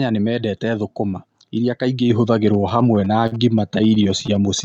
nĩ mendete sukuma wiki (collard greens), ĩrĩa kaingĩ ĩhũthagĩrũo hamwe na ugali ta irio cia mũciĩ.